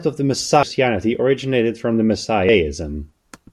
of the Messiah Christianity originated from the Messiah Judaism.